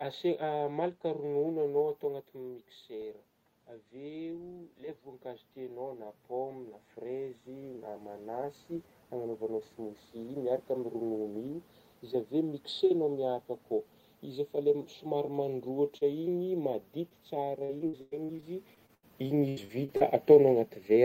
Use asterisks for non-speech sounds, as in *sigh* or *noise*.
asai- *hesitation* malaka ronono ianao atao anatin'ny mixer avy eo ilay voankazo tianao na pôma na frezy na manasy anagnaovagnao io smothie miaraka amin'ny ronono io, izy avy eo mixegnao miaraka kô, izy efa ilay somary mandroatra igny madity tsara igny zegny izy, igny izy vita ataognao anaty vera